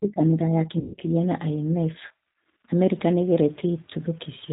Gwĩtĩkanĩra ya kĩnuklia na INF:Amerika nĩgeretie itũthuki